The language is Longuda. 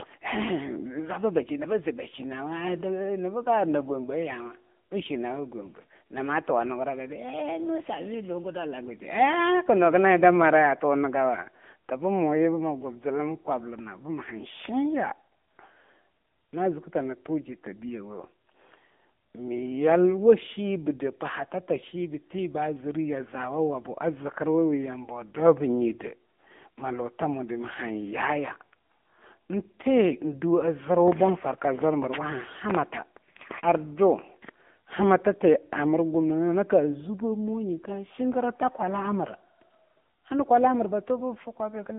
zwabbaje na bzibghina wa a Gombe nama tuwanada nungunrumadi err no servi Lunguda language ar knugina'a eing banmaraya atonigawa b ma han shenya, na zktantuwam ta biyawo myal shibde pahatata shibde ya zawuwabo zkrwunawi yambou a daubnyinde mlo ta mo da ma hanyaye te duwe a zirwa, bonfarka zirwa ar hanhamata ar dau ha matate a mirgumnna nyina ka zubbe muwei nyie ka shingra ta kwala'a mra kwala'a bto bkfkwabya bkli